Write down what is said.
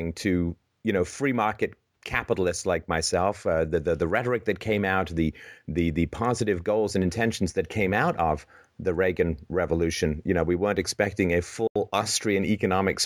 to you know free market capitalists like myself, uh, the, the the rhetoric that came out, the the the positive goals and intentions that came out of the Reagan revolution. You know, we weren't expecting a full Austrian economics